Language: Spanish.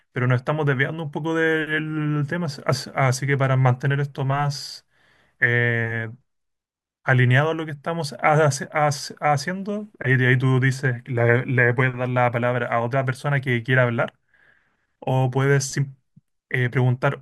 pero nos estamos desviando un poco del tema, as- as- así que para mantener esto más eh, alineado a lo que estamos hace- hace- haciendo, ahí, ahí tú dices, la- le puedes dar la palabra a otra persona que quiera hablar o puedes sim- eh, preguntar